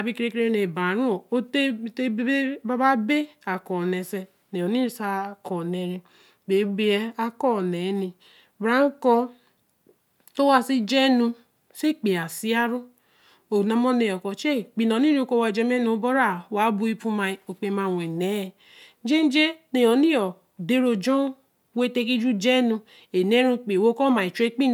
labi kere kere nu ra baru wor ebaba be a kaa o nee se, nōō nni saa kaa onee re be ebeyea kaa onee gbere ru kōō owa se jaa nu epei ase ya ru olama onēē kōo epeii ase ya ru olama onēē kōō epeii ru waja me nu obor ra wa boyin po ma okpe ma wen nēē njeje onēē yo nni den ru jobio wen te ke kiju jaa nu e nēē re epeii wo koo ma ra chi epeii